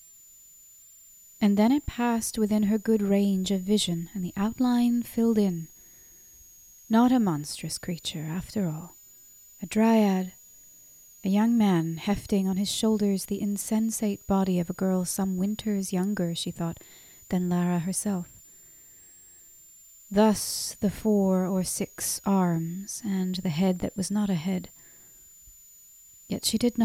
And then it passed within her good range of vision, and the outline filled in not a monstrous creature, after all. A dryad. A young man hefting on his shoulders the insensate body of a girl some winters younger, she thought, than Lara herself. Thus the four or six arms, and the head that was not a head. Yet she did